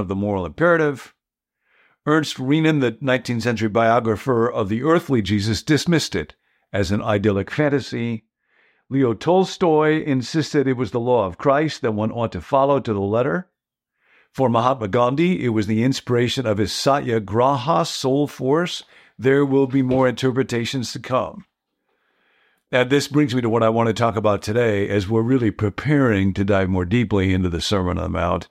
of the moral imperative. Ernst Renan, the 19th century biographer of the earthly Jesus, dismissed it as an idyllic fantasy. Leo Tolstoy insisted it was the law of Christ that one ought to follow to the letter. For Mahatma Gandhi, it was the inspiration of his Satyagraha, soul force. There will be more interpretations to come. And this brings me to what I want to talk about today as we're really preparing to dive more deeply into the Sermon on the Mount.